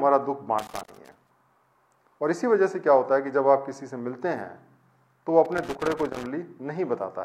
हमारा दुख बांटता नहीं है और इसी वजह से क्या होता है कि जब आप किसी से मिलते हैं तो वो अपने दुखड़े को जनरली नहीं बताता